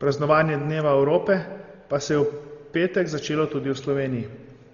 Praznovanje dneva Evrope pa se je v petek začelo tudi v Sloveniji.